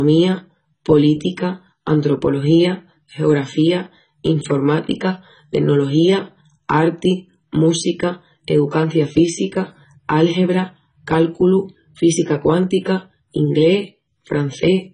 Economía, Política, Antropología, Geografía, Informática, Tenología, Arti, Música, Educancia Física, Álgebra, Cálculu, Física Quántica,... inglés, francés...